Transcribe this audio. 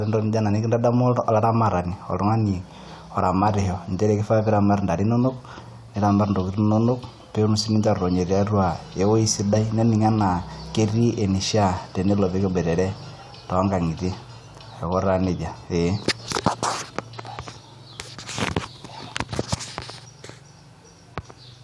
entoki naijio ena nikintadamu olaramatani oltung'ani oramatisho inchere kifaa intare inonok niramat intokitin inonok petum sininche atotonio tiatua ewoi sidai nening enaa ketii enishia tenelo pekibuitere tonkang'itie aiko taa nejia eeh.